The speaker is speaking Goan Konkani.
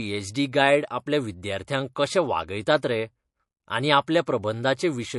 पी. ऍच. डी. गायड आपल्या विद्यार्थ्यांक कशें वागयतात रे. आनी आपल्या प्रबंधाचे विशयूय